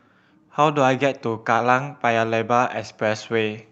how do I get to Kallang Paya Lebar Expressway